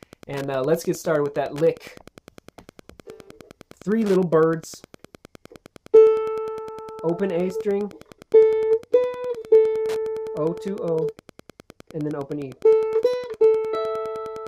And uh, let's get started with that lick. Three little birds. Open A string. O to O. And then open E.